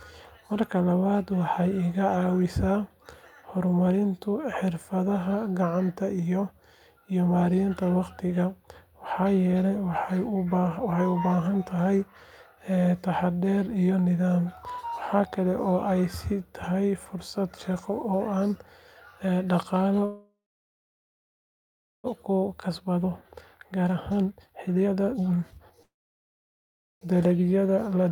Marka labaad, waxay iga caawisaa horumarinta xirfadaha gacanta iyo maaraynta wakhtiga, maxaa yeelay waxay u baahan tahay taxaddar iyo nidaam. Waxa kale oo ay ii tahay fursad shaqo oo aan dhaqaale ku kasbado, gaar ahaan xilliyada dalagyada la